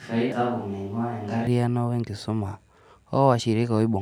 faida sapuk naing'ua enkariyano wenkisuma oowashirika